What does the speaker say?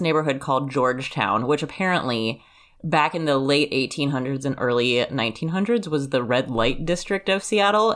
neighborhood called Georgetown, which apparently back in the late 1800s and early 1900s was the red light district of Seattle